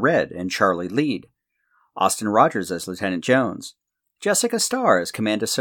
Red and Charlie Lead, Austin Rogers as Lieutenant Jones, Jessica Starr as Commander